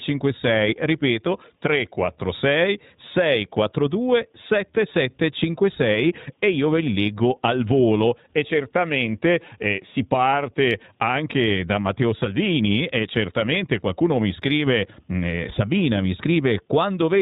Ripeto, 346 642 7756 e io ve li leggo al volo. E certamente eh, si parte anche da Matteo Salvini e certamente qualcuno mi scrive, mm, eh, Sabina mi scrive, quando vedi